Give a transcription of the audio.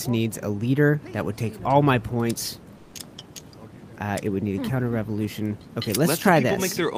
needs a leader that would take all my points. Uh, it would need a counter revolution. Okay, let's Let try people this. People make their